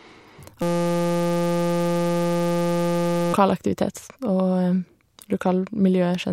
lokal aktivitet og lokalmiljøet